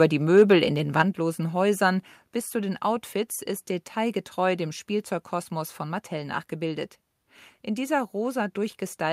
die Möbel in den wandlosen Häusern bis zu den Outfits, ist detailgetreu dem Spielzeugkosmos von Mattel nachgebildet. In dieser rosa durchgestylten